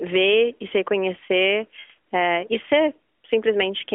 ver e se conhecer é, e ser simplesmente quem